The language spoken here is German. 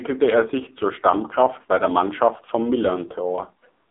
er sich zur Stammkraft bei der Mannschaft vom Millerntor.